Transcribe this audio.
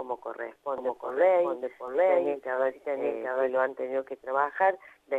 como corresponde por ley, si tenían que haber, eh, si lo han tenido que trabajar,